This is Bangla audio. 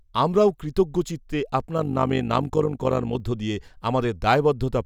আমরাও কৃতজ্ঞচিত্তে আপনার নামে নামকরণ করার মধ্য দিয়ে আমাদের দায়বদ্ধতা